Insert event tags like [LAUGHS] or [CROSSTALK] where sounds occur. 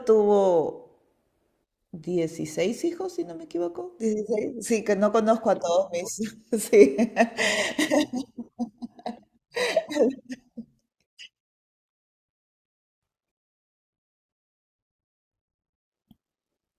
tuvo 16 hijos, si no me equivoco. 16, Sí, que no conozco a todos mis. [LAUGHS] Sí.